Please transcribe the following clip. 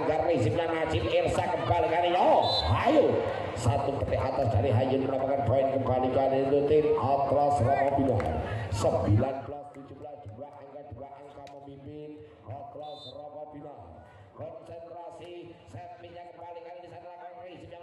anggar risipnya Najib Irsa kembali kali oh ayo satu peti atas dari Hayun mendapatkan poin kembali kali itu tim Atlas Romobilo 19 17 2 angka 2 angka memimpin Atlas Romobilo konsentrasi set minyak kembali kali di sana lakukan yang